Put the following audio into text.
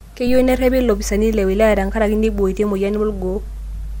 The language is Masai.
Keyieu nerrepi lopisaani le wilaya tenkaraki neiboitie emoyian olgoo